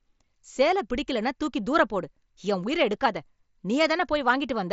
சேலை பிடிக்கலேனா தூக்கித் தூரப் போடு, என் உயிர எடுக்காத, நீயா தான போய் வாங்கிட்டு வந்த?